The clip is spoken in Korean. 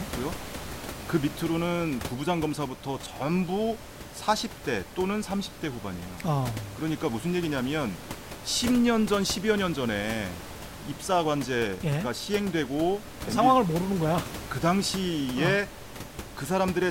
그 밑으로는 부부장 검사부터 전부 40대 또는 30대 후반이에요. 어. 그러니까 무슨 얘기냐면 10년 전, 10여 년 전에 입사 관제가 예? 시행되고 그 MB... 상황을 모르는 거야. 그 당시에 어. 그 사람들의